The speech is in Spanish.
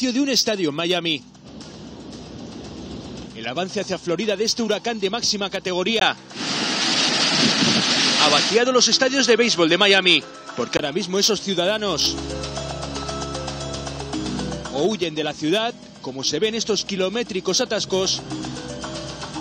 de un estadio en Miami. El avance hacia Florida de este huracán de máxima categoría ha vaciado los estadios de béisbol de Miami, porque ahora mismo esos ciudadanos o huyen de la ciudad, como se ven estos kilométricos atascos,